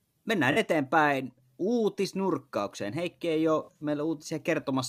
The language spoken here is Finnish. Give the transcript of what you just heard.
mennään eteenpäin uutisnurkkaukseen. Heikki ei ole meillä uutisia kertomassa,